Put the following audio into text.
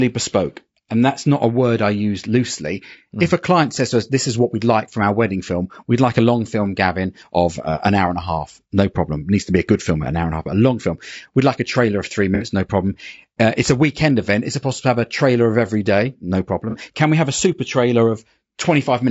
bespoke and that's not a word I use loosely. Mm. If a client says to us, this is what we'd like from our wedding film, we'd like a long film, Gavin, of uh, an hour and a half, no problem. It needs to be a good film, an hour and a half, a long film. We'd like a trailer of three minutes, no problem. Uh, it's a weekend event. Is it possible to have a trailer of every day? No problem. Can we have a super trailer of 25